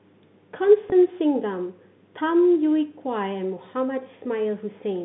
Constance Singam Tham Yui Kai and Mohamed Ismail Hussain